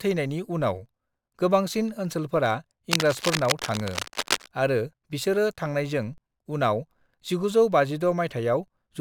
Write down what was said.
थैनायनि उनाव, गोबांसिन ओनसोलफोरा इंराजफोरनाव थाङो आरो बिसोरो थांनायजों उनाव, 1956 मायथाइआव